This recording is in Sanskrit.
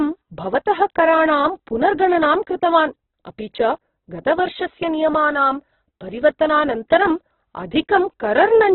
भवतः कराणां पुनर्गणनां कृतवान्, अपि च गतवर्षस्य नियमानां परिवर्तनानन्तरम् अधिकं करर्णञ्च